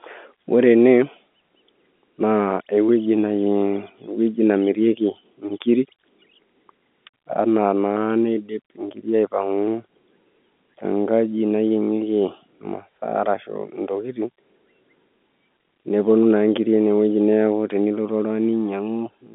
Ore ene na ewueji nai namirieki nkirik ana nai nidip nkiri apiangu tenkaji nayiengeki masaa ashu ntokitin neponu na nkiri enewueji enolotu oltungani ainyangu